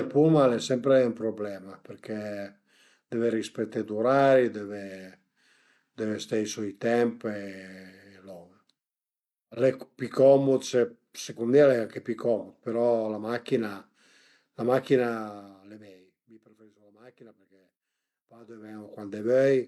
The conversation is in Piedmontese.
ël pullman al e sempre ün prublema, deve ste a i soi temp e bon, al e pi comud secund mi al e pi anche pi comud, però la macchina, la macchina al e mei, mi preferisu la macchina perché vadu e ven-u cuand vöi